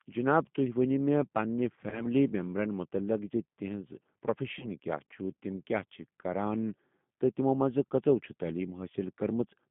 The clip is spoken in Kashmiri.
جِناب تُہۍ ؤنِو مےٚ پننہِ فیملی مٮ۪مبٲرَن متلق زِ تِہنٛز پرٛافٮ۪شَن کیٛاہ چُھ تمہٕ کیاہ چھِ کران تہٕ تمو منٛز کٔژو چھِ تعلیٖم حٲصِل کٔرمٕژ